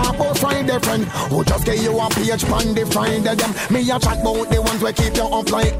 talk about Friday friend, who just get you a page pan the Friday them. Me a chat about the ones we keep you up like